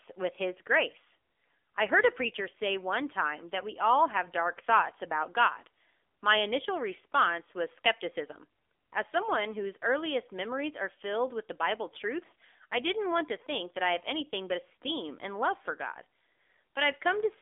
with His grace. I heard a preacher say one time that we all have dark thoughts about God. My initial response was skepticism. As someone whose earliest memories are filled with the Bible truths, I didn't want to think that I have anything but esteem and love for God. But I've come to